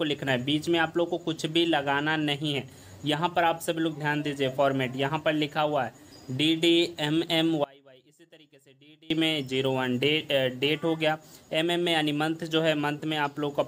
लिखना है बीच में आप लोग को कुछ भी लगाना नहीं है यहाँ पर आप सब लोग ध्यान दीजिए फॉर्मेट यहाँ पर लिखा हुआ है D D M M Y में जीरो वन डे डेट हो गया एम एम में यानी मंथ जो है मंथ में आप लोग का